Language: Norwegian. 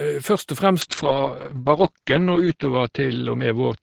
Først og fremst fra barokken og utover til og med vår